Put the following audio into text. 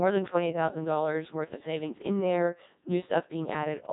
more than $20,000 worth of savings in there, new stuff being added all